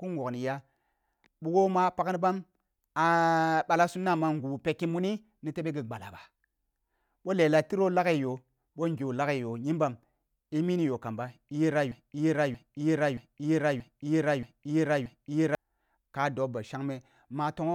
kan wogni ya ɓoghə ma pagni bam ah ɓalasum na ma ngubu pekki muni ni tebe ghi gbak ba boh lela tiro laghe yoh boh ngyo lagh yoh nyimbam i mini yoh kamba i yera yoh ka dob ba shangme